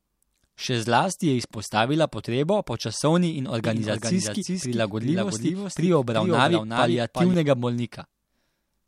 Še zlasti je izpostavila potrebo po časovni in organizacijski prilagodljivosti pri obravnavi paliativnega bolnika.